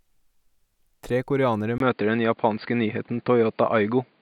Tre koreanere møter den japanske nyheten Toyota Aygo.